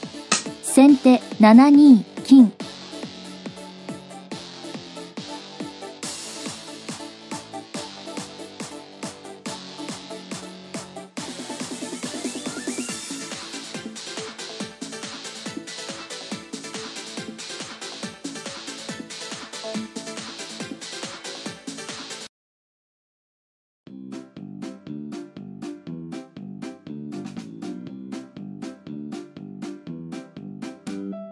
先手7二金